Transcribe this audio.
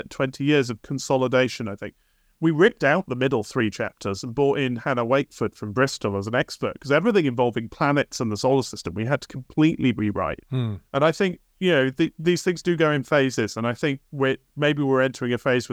20 years of consolidation, I think. We ripped out the middle three chapters and brought in Hannah Wakeford from Bristol as an expert because everything involving planets and the solar system we had to completely rewrite. Hmm. And I think, you know, these things do go in phases. And I think we're, maybe we're entering a phase